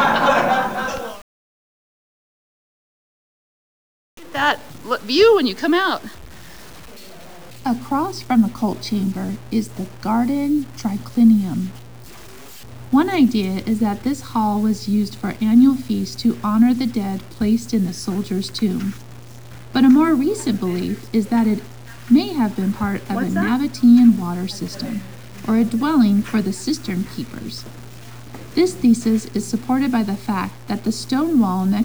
that view when you come out. Across from the cult chamber is the garden triclinium one idea is that this hall was used for annual feasts to honor the dead placed in the soldier's tomb. But a more recent belief is that it may have been part of What's a that? Nabatean water system, or a dwelling for the cistern keepers. This thesis is supported by the fact that the stone wall next